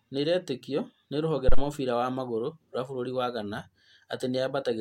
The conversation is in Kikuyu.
nĩretĩkio nĩ rũhonge rwa mũbira wa magũrũ rwa bũrũri wa Ghana atĩ nĩyambatagĩria